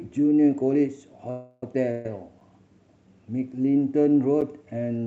Junior College Hostel Mugliston Road and